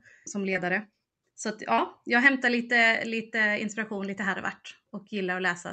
som ledare. Så att, ja, jag hämtar lite, lite inspiration lite här och vart och gillar att läsa